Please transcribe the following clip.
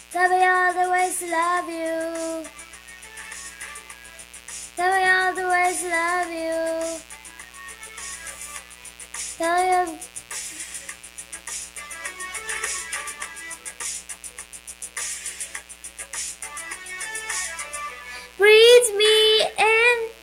Tell me all the ways to love you. Tell me all the ways to love you. Saya breathe me in,